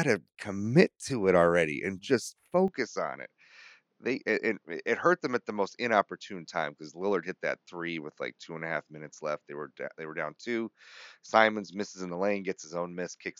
gotta commit to it already and just focus on it. They it, it, eh, it hurt them at the most inopportune time because Lillard hit that three with like two and a half minutes left. They were da- they were down two. Simons misses in the lane, gets his own miss, kicks